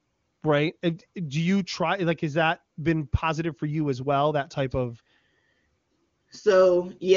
right? Do you try like has that been positive for you as well? That type of so,